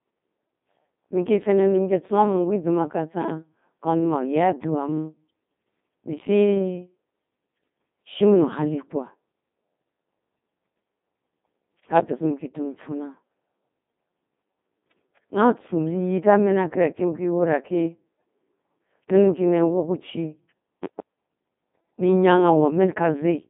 mum ki fɛnu num ngge atsũwã mum nggu bema ka tsa nga num a yei aduwamum misi ishim na hali kpuha har tseku mum ki funa nga atsu mi zĩ yita mɛna kikarhɛ tun mum ki na iwu ungwhɛ̃ kuci mi nya nga awu amɛn ka zei.